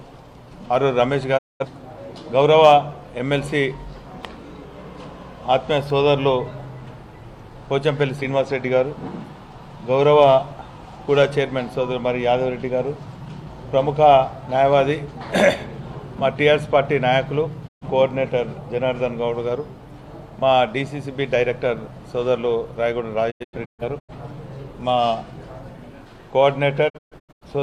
ఆరు రమేష్ గౌరవ ఎమ్మెల్సీ ఆత్మీయ సోదరులు పోచంపల్లి శ్రీనివాసరెడ్డి గారు గౌరవ కూడా చైర్మన్ సోదరు మరి యాదవ్ రెడ్డి గారు ప్రముఖ న్యాయవాది మా టీఆర్ఎస్ పార్టీ నాయకులు కోఆర్డినేటర్ జనార్దన్ గౌడ్ గారు మా డిసిసిబి డైరెక్టర్ సోదరులు రాయగూడ రాజేశ్వర రెడ్డి గారు మా కోఆర్డినేటర్